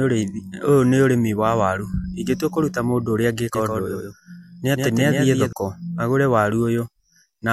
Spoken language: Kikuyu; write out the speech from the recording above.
Ũyũ nĩ ũrĩmi wa waru, ingĩtua kũruta mũndũ ũrĩa angĩka ũndũ ũyũ, nĩ atĩ nĩ athiĩ thoko, agũre waru ũyũ, na